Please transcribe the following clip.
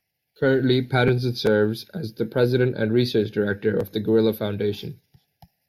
Currently, Patterson serves as the President and Research Director of The Gorilla Foundation.